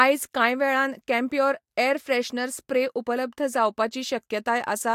आयज कांय वेळान कैम्प्योर एयर फ्रेशनर स्प्रे उपलब्ध जावपाची शक्यताय आसा